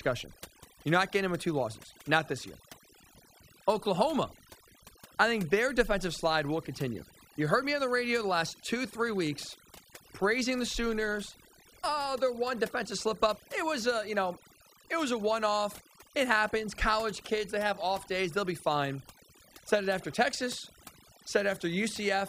discussion. You're not getting them with two losses, not this year. Oklahoma, I think their defensive slide will continue. You heard me on the radio the last two, three weeks praising the Sooners. Oh, their one defensive slip up. It was a, you know, it was a one off. It happens. College kids, they have off days. They'll be fine. Said it after Texas, said after UCF.